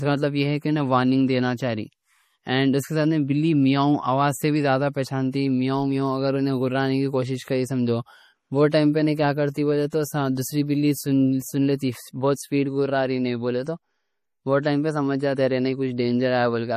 مطلب وارننگ دینا چاہتی۔ اس کے ساتھ بلی میاؤں آواز سے بھی پہچانتی، میاؤں میاؤں۔ اگر غرّانے کی کوشش کرے، وہ ٹائم پہ نہیں کہا کرتی بولے تو، دوسری بلی سن لیتی؛ بہت اسپیڈ سے غرّانی نہیں بولتی، وہ ٹائم پہ سمجھ جاتے کہ ڈینجر آیا۔